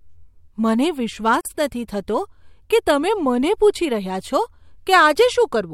મને વિશ્વાસ નથી થતો કે તમે મને પૂછી રહ્યા છો કે આજે શું કરવું.